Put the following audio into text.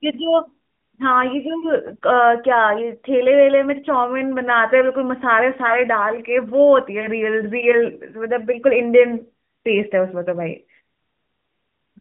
ये जो हाँ ये जो अ, क्या ये ठेले वेले में चाउमीन बनाते हैं बिल्कुल मसाले सारे डाल के वो होती है रियल रियल मतलब बिल्कुल इंडियन टेस्ट है उसमें तो भाई